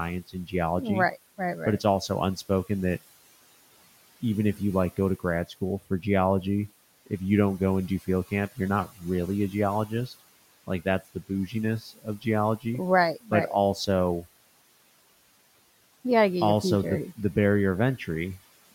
science in geology. Right, right, right. But it's also unspoken that even if you like go to grad school for geology, if you don't go and do field camp, you're not really a geologist. Like that's the bouginess of geology. Right. But right. also Yeah, also the, dirty. the barrier of entry